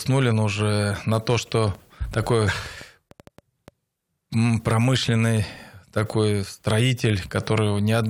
Хуснулин уже на то, что такой промышленный такой строитель, который ни